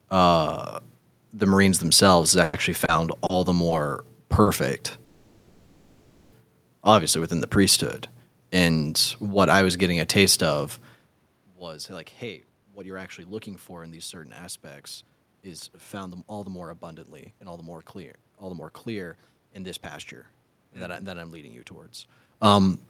uh, the Marines themselves is actually found all the more perfect obviously within the priesthood. And what I was getting a taste of was like, hey, what you're actually looking for in these certain aspects is found them all the more abundantly and all the more clear, all the more clear in this pasture hmm. that I, that I'm leading you towards. Um,